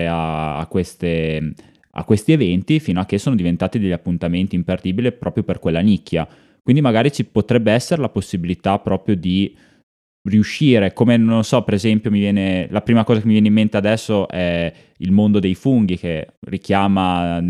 a, a, queste, a, questi eventi fino a che sono diventati degli appuntamenti imperdibili proprio per quella nicchia. Quindi magari ci potrebbe essere la possibilità proprio di riuscire, come non so, per esempio mi viene, la prima cosa che mi viene in mente adesso è il mondo dei funghi che richiama